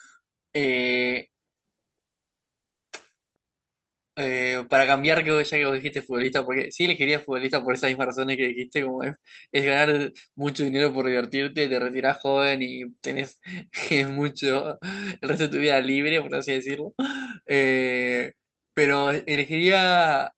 eh, eh, para cambiar, que vos- ya que vos dijiste futbolista, porque sí elegiría futbolista por esas mismas razones que dijiste, como es, es ganar mucho dinero por divertirte, te retirás joven y tenés mucho el resto de tu vida libre, por así decirlo. Eh, pero elegiría